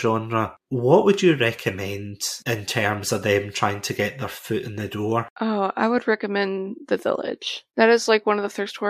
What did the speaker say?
genre, what would you recommend in terms of them trying to get their foot in the door? Oh, I would recommend The Village. That is like one of the first horror